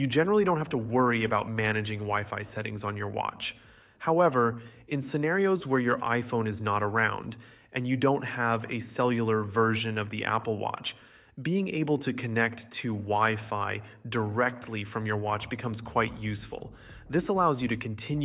generally don't have to worry about managing Wi Fi settings on your watch. However, in scenarios where your iPhone is not around and you don't have a cellular version of the Apple Watch, being able to connect to Wi Fi directly from your watch becomes quite useful. This allows you to continue